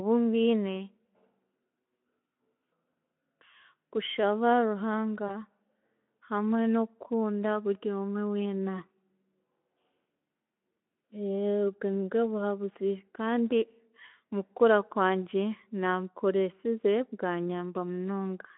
obu mbwiine, kushaba Ruhanga hamwe nokukunda buri omwe weena, obwe nibwe buhabuzi kandi mukukura kwangye naabukoreesize bwanyamba munonga.